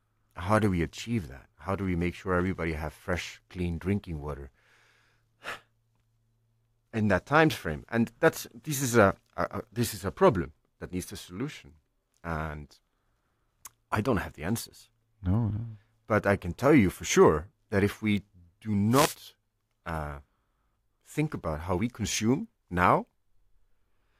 How do we achieve that? How do we make sure everybody have fresh, clean drinking water? in that time frame. And that's this is a, a, a, this is a problem that needs a solution, and I don't have the answers. No, no, but I can tell you for sure that if we do not uh, think about how we consume now,